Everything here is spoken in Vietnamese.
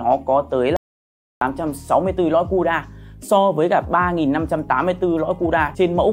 nó có tới là 4.864 lõi CUDA so với cả 3.584 lõi CUDA trên mẫu